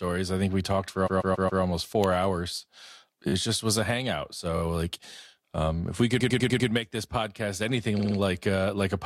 stories. I think we talked for almost four hours. It just was a hangout. So like um, if we could make this podcast anything like uh, like a